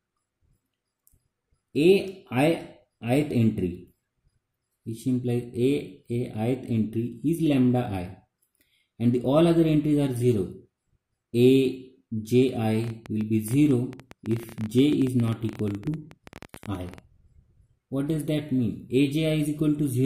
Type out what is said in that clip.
a i ith entry which implies a a ith entry is lambda i and the all other entries are 0 a j i will be 0 if j is not equal to i what does that mean? AJI is equal to 0